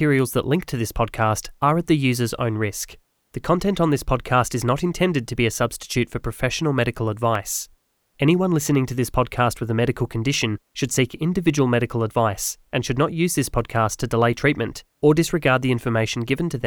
materials that link to this podcast are at the user's own risk. The content on this podcast is not intended to be a substitute for professional medical advice. Anyone listening to this podcast with a medical condition should seek individual medical advice and should not use this podcast to delay treatment or disregard the information given to them